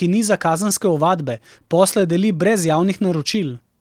ki niza kazenske ovadbe, posle deli brez javnih naročil.